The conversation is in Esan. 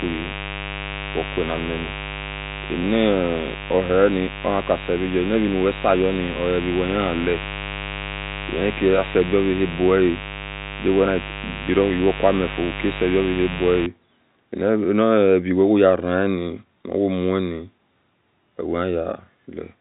uwekue ekue nimini anihianiwo hikaseveyo anivue wesiyoni oereuwehi yalie wihikuaseroonhi bua duweniga beronuwe kua mufio wikase revahiboa enirenuwe woyerae-ni oromuni owehiyele